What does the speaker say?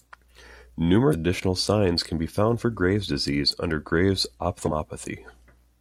Numerous additional signs can be found for Graves disease under Graves' ophthalmopathy.